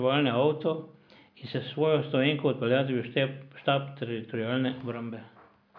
reševalni avto in se s svojo stoenko odpeljati v štab Teritorialne obrambe.